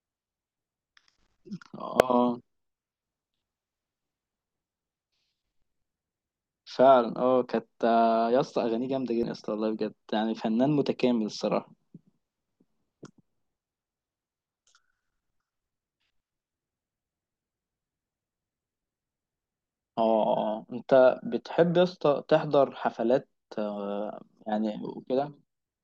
اه فعلا اه كانت آه، يا اسطى اغانيه جامده جدا يا اسطى والله بجد يعني فنان متكامل الصراحه اه اه انت بتحب يا اسطى تحضر حفلات آه، يعني وكده